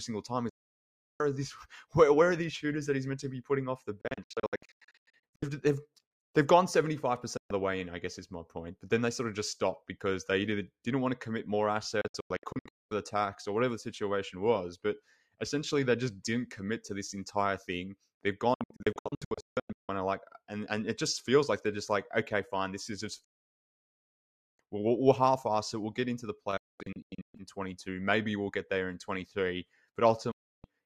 single time is are these where where are these shooters that he's meant to be putting off the bench? So like, they've they've they've gone 75% the way in, I guess is my point. But then they sort of just stopped because they either didn't want to commit more assets or they couldn't go over the tax or whatever the situation was. But essentially, they just didn't commit to this entire thing they've gone they've gotten to a certain point and like and and it just feels like they're just like okay fine this is as far we'll, we'll, we'll half-ass it we'll get into the playoffs in, in in 22 maybe we'll get there in 23 but ultimately